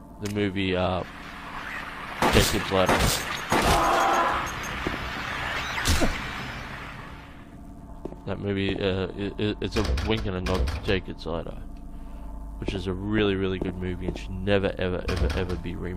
the movie uh, Jacob's Ladder. That movie, uh, it, it's a wink and a nod to Jacob's Ladder, which is a really, really good movie and should never, ever, ever, ever be